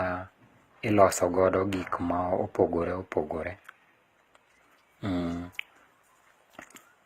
iloso godo gik ma opogore opogore. Mm